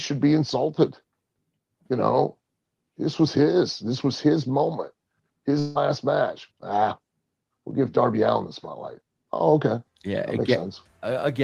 should be insulted. You know, this was his. This was his moment, his last match. Ah, we'll give Darby Allin the spotlight. Oh, okay. Yeah, that again, again,